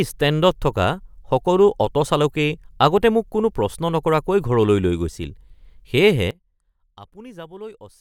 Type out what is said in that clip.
ষ্টেণ্ডত থকা সকলো অ’টো চালকেই আগতে মোক কোনো প্ৰশ্ন নকৰাকৈ ঘৰলৈ লৈ গৈছিল, সেয়েহে আপুনি যাবলৈ